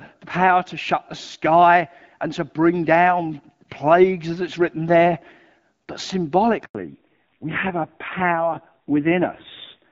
power to shut the sky and to bring down plagues, as it's written there, but symbolically, we have a power within us